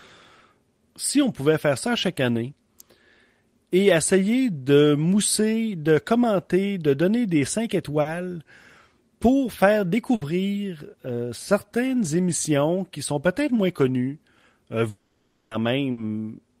si on pouvait faire ça chaque année et essayer de mousser, de commenter, de donner des 5 étoiles pour faire découvrir euh, certaines émissions qui sont peut-être moins connues, euh, vous même